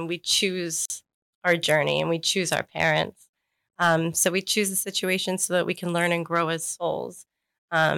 we choose our journey and we choose our parents. Um, so we choose the situation so that we can learn and grow as souls. Um,